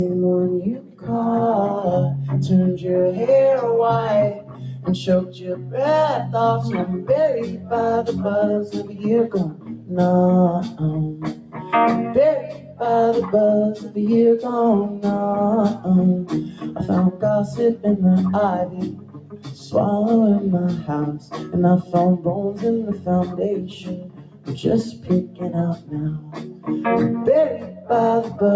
same one you caught Turned your hair white and choked your breath off So I'm buried by the buzz of a year gone numb I'm buried by the buzz of a year gone numb I found gossip in the ivy Swallowing my house And I found bones in the foundation I'm just picking out now by the